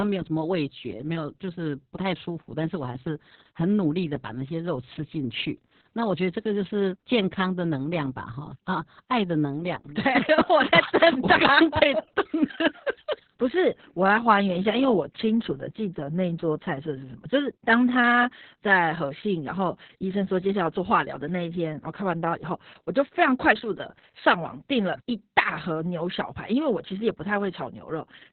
没有什么味觉，没有就是不太舒服，但是我还是很努力的把那些肉吃进去。那我觉得这个就是健康的能量吧，哈啊，爱的能量。对，我在等，我刚被冻。不是，我来还原一下，因为我清楚的记得那一桌菜色是什么。就是当他在和信，然后医生说接下来要做化疗的那一天，然后开完刀以后，我就非常快速的上网订了一。大盒牛小排，因为我其实也不太会炒牛肉，